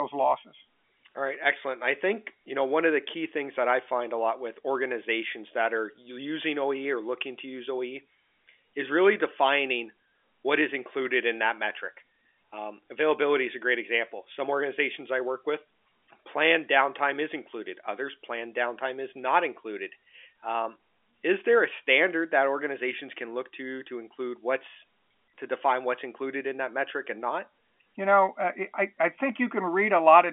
those losses. All right, excellent. I think, you know, one of the key things that I find a lot with organizations that are using OE or looking to use OE is really defining what is included in that metric. Um, availability is a great example. Some organizations I work with, planned downtime is included, others planned downtime is not included. Um, is there a standard that organizations can look to to include what's to define what's included in that metric and not? You know, uh, I, I think you can read a lot of